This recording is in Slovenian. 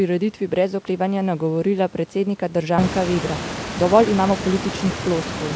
prireditvi brez oklevanja nagovorila predsednika državnega Janka Vebra: 'Dovolj imamo političnih floskul.